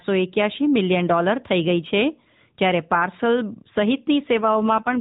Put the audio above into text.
આઠસો એક્યાસી million dollar થઈ ગઈ છે જ્યારે પાર્સલ સહિતની સેવાઓમાં પણ